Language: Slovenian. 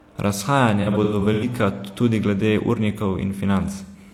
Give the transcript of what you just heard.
Razhajanja bodo velika, tudi glede urnikov in financ.